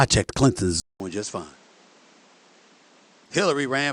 I checked, Clinton's are doing just fine. Hillary ran